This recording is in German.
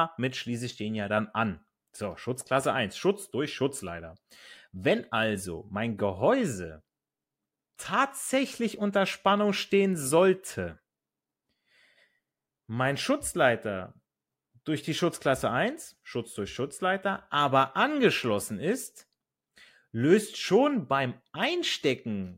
Damit schließe ich den ja dann an. So, Schutzklasse 1, Schutz durch Schutzleiter. Wenn also mein Gehäuse tatsächlich unter Spannung stehen sollte, mein Schutzleiter durch die Schutzklasse 1, Schutz durch Schutzleiter, aber angeschlossen ist, löst schon beim Einstecken